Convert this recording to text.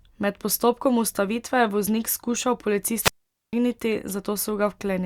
Med postopkom ustavitve je voznik skušal policistom pobegniti, zato so ga vklenili.